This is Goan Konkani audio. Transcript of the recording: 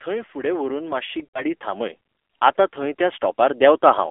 थंय फुडें व्हरून मातशी गाडी थांबय. आतां थंय त्या स्टॉपार देवतां हांव